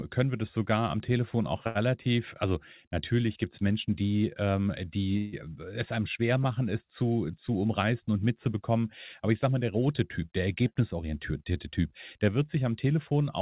können wir das sogar am Telefon auch relativ, also natürlich gibt es Menschen, die, ähm, die es einem schwer machen, es zu, zu umreißen und mitzubekommen. Aber ich sag mal, der rote Typ, der ergebnisorientierte Typ, der wird sich am Telefon auch